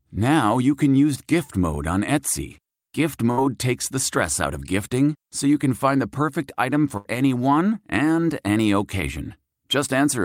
Now you can use gift mode on Etsy. Gift mode takes the stress out of gifting so you can find the perfect item for anyone and any occasion. Just answer